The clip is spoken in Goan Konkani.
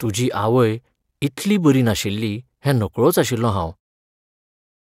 तुज्यि आवय इतली बरी नाशिल्ली हें नकळोच आशिल्लों हांव. आतां